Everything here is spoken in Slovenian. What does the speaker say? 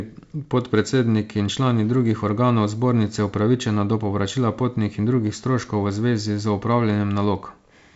podpredsednik in člani drugih organov zbornice upravičena do povračila potnih in drugih stroškov v zvezi z opravljanjem nalog.